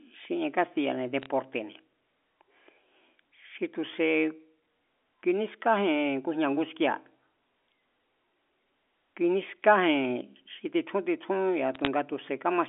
xi ien kástiya̱ne̱ deporte̱ne̱. Xi tu̱ se̱ kinískáji̱n nguña̱ nguski̱a̱, kinískaji̱n titjún titjún nga tu̱ se̱